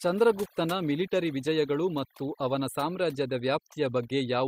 ಚಂದ್ರಗುಪ್ತನ military ವಿಜಯಗಳು ಮತ್ತು ಅವನ ಸಾಮ್ರಾಜ್ಯದ ವ್ಯಾಪ್ತಿಯ ಬಗ್ಗೆ